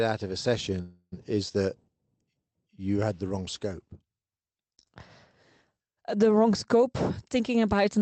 out of a session is that you had the wrong scope. The wrong scope, thinking about an